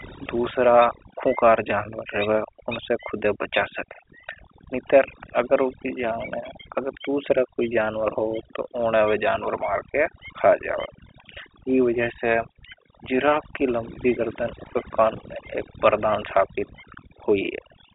दूसरा खुकार जानवर रेवे उनसे खुदे बचा सके। नितर अगर उकी जागने दूसरे कोई जानवर हो तो उन्हें वे जानवर मार के खा जावे। इन वजह से जिराब की लंबी गर्दन उककान ने एक बरदान साफित हुई है।